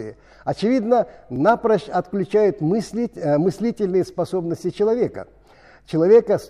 очевидно, напрочь отключают мыслить, э, мыслительные способности человека, человека,